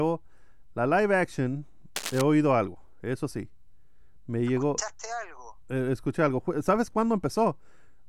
nuevo. La live action, he oído algo, eso sí. Me llegó... ¿Escuchaste algo? E, escuché algo. ¿Sabes cuándo empezó?